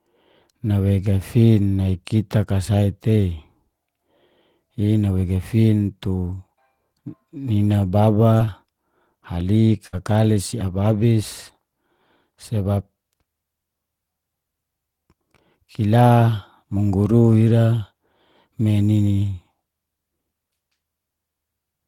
nawei gafin nai kita kasai tei. I nawei gafin tu nina baba, halik, kakali si ababis, sebab kila mungguru ira me nini